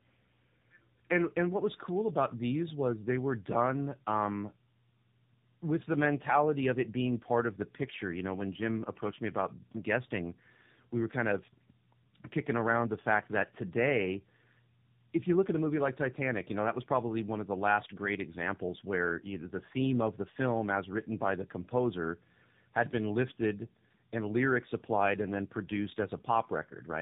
And and what was cool about these was they were done um, with the mentality of it being part of the picture. You know, when Jim approached me about guesting, we were kind of kicking around the fact that today if you look at a movie like Titanic, you know, that was probably one of the last great examples where you know, the theme of the film, as written by the composer, had been lifted and lyrics applied and then produced as a pop record,